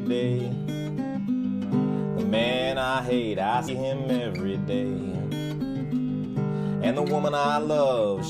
day. The man I hate, I see him every day. And the woman I love,